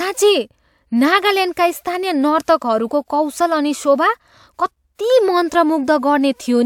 साँच्ची नागाल्यान्डका स्थानीय नर्तकहरूको कौशल अनि शोभा कति मन्त्रमुग्ध गर्ने थियो